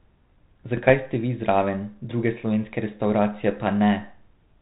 Zakaj ste vi zraven, druge slovenske restavracije pa ne?